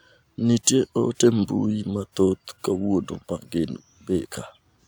Nitie ote mbui mathoth kawuono ma gin meka.